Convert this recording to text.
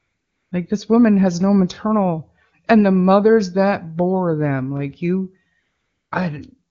Like this woman has no maternal and the mothers that bore them. Like you I